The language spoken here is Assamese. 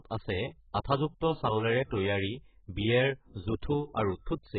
আছে আঠাযুক্ত চাউলেৰে তৈয়াৰী বিয়েৰ জুথো আৰু থুট্চে।